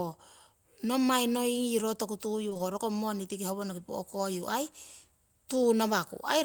nommai noiki yi ro toku tuyu ho rokong moni tiki howonoki po'koyu ai tunawaku aii